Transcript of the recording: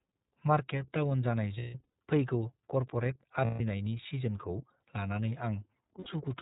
market down जानायजों फैगौ corporate आर्जिनायनि सिजनखौ लानानै आं उसुखुथु